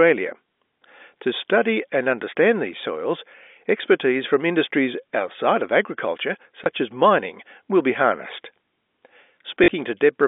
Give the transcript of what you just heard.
Australia. To study and understand these soils, expertise from industries outside of agriculture, such as mining, will be harnessed. Speaking to Deborah